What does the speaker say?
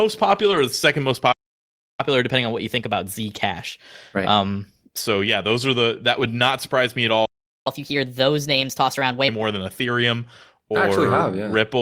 most popular or the second most popular, depending on what you think about Zcash. Right. Um, so yeah, those are the that would not surprise me at all if you hear those names tossed around way more than Ethereum or have, yeah. Ripple